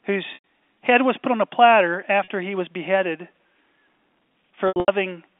whose head was put on a platter after he was beheaded for loving